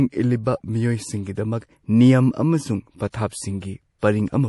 ꯇꯨꯡꯏꯜꯂꯤꯕ ꯃꯤꯑꯣꯏꯁꯤꯡꯒꯤꯗꯃꯛ ꯅꯤꯌꯝ ꯑꯃꯁꯨꯡ ꯄꯊꯥꯞꯁꯤꯡꯒꯤ ꯄꯔꯤꯡ ꯑꯃ